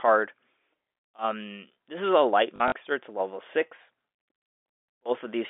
card. Um, this is a light monster. It's a level six. Both of these